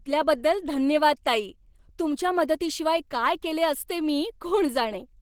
धुतल्याबद्दल धन्यवाद, ताई. तुमच्या मदतीशिवाय काय केले असते मी कोण जाणे.